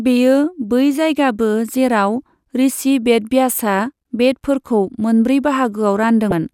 बेयो बै जायगाबो जेराव ऋषि बेदव्यासआ बेदफोरखौ मोनब्रै बाहागोआव रानदोंमोन